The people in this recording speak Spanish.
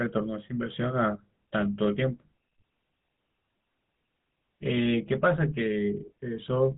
retorno de esa inversión a tanto tiempo. Eh, ¿qué pasa? Que eso,